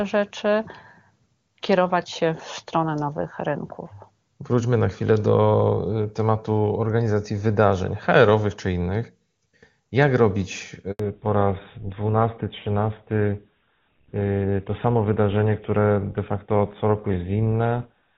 rzeczy, kierować się w stronę nowych rynków. Wróćmy na chwilę do e, tematu organizacji wydarzeń HR-owych czy innych. Jak robić e, po raz 12, 13 to samo wydarzenie, które de facto co roku jest inne?